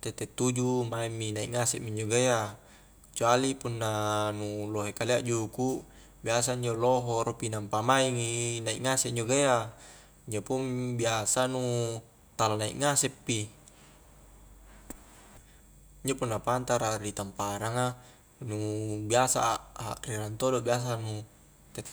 tette tuju maing mi, naik ngasek mi injo gae a, kecuali punna nu lohe kalia juku' biasa injo lohoro pi nampa maingi i naik ngasek injo gae a injo pung biasa nu tala naik ngasek pi injo punna pantara a ri tamparanga nu biasa ak-akrerang todo' biasa nu tette